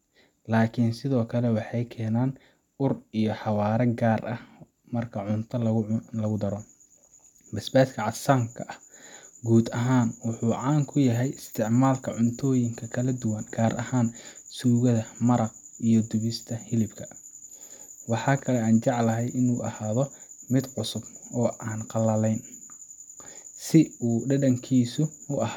laakiin sidoo kale waxay keenaan ur iyo xawaare gaar ah marka cuntada lagu daro. Basbaaska casaanka ah guud ahaan wuxuu caan ku yahay isticmaalka cuntooyinka kala duwan, gaar ahaan suugada, maraqa iyo dubista hilibka. Waxa kale aan jecelahay in uu ahaado mid cusub, oo aan qallayn ahayn, si uu dhadhankiisu u